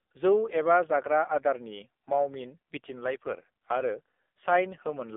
जौ एबा जाग्रा आदारनि मावमिन बिथिनलाइफोर आरो साइन होमोनलाइ